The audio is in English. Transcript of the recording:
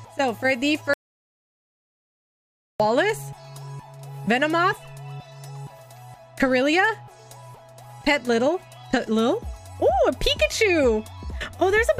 So for the first Wallace, Venomoth, Corellia, Petilil, Pet Little. Oh, a Pikachu. Oh, there's a